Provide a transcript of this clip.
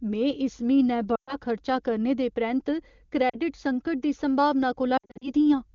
में इस म्हीनै खर्चा करने दे परैंत्त क्रैडिट संकट दी संभावना कोला डरी दी आं।